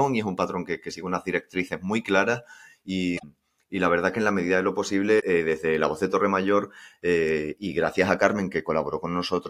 y es un patrón que, sigue unas directrices muy claras. Y, la verdad que en la medida de lo posible, desde la voz de Torre Mayor y gracias a Carmen que colaboró con nosotras